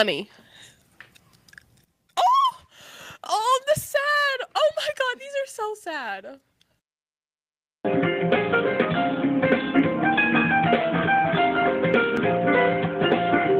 funny. Oh, oh, the sad. Oh my God, these are so sad.